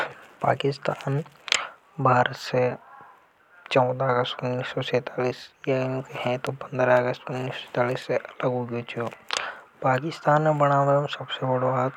पाकिस्तान भारत से चौदह अगस्त उन्नीस सौ सैंतालिस पाकिस्तान है बनाना में सबसे बड़ों हाथ